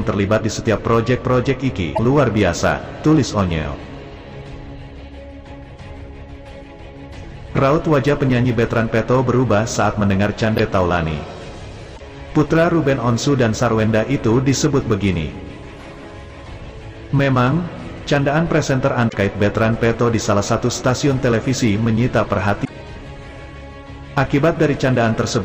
terlibat di setiap proyek-proyek IKI. luar biasa, tulis Onyel. Raut wajah penyanyi Betran Peto berubah saat mendengar candaan Taulani. Putra Ruben Onsu dan Sarwenda itu disebut begini. Memang, Candaan presenter Andre terkait Betran Peto di salah satu stasiun televisi menyita perhatian Akibat dari candaan tersebut,